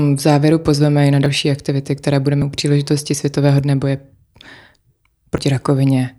v závěru pozveme i na další aktivity, které budeme u příležitosti Světového dne boje proti rakovině